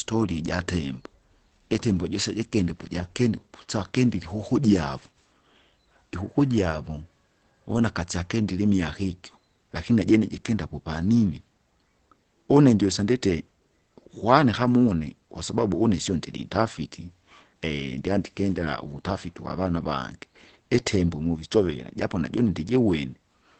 muhistoria ijatembo, itembo jose jikinde pujakindi, pusakindi ikukujavo, ikukujavo, uvona kasyakindile imiaka ikyo, lakini najene jikinda pupanine. Une ndosa ndite, ukwane kama une, kwasababu une syondilitafiti, ndyandikendera uvutafiti wavana avange, itembo muvitsovele, japo najune ndijivyene,